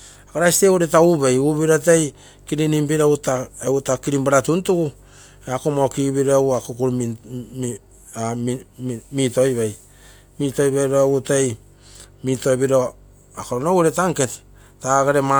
ako rice tee ureita upei, upiro toi cleaning piro egu taa, taa clean pua tuntugu, ako muo kigipiro eguako kurumin toipei. Mitoipiro egu toi, mitoipei ako nogu ureita nke tagere